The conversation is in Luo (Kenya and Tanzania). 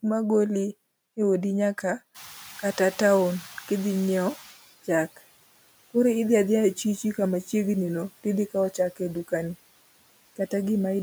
ma goli e odi nyaka kata town kidhi nyiewo chak. Koro idhi adhiya e chichu kama chiegni no, to idhi kawo chak e dukani. Kata gima